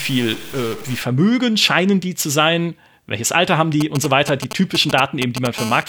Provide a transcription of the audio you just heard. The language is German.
viel, äh, wie Vermögen scheinen die zu sein? Welches Alter haben die und so weiter? Die typischen Daten eben, die man für